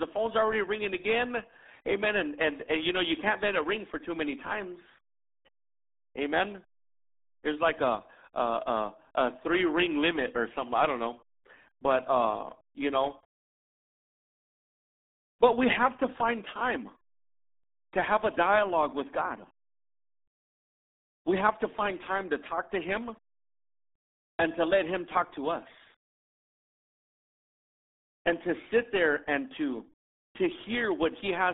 the phone's already ringing again. Amen. And and and you know you can't let it ring for too many times. Amen. There's like a a, a, a three ring limit or something. I don't know, but uh, you know. But we have to find time to have a dialogue with God. We have to find time to talk to Him and to let Him talk to us. And to sit there and to, to hear what He has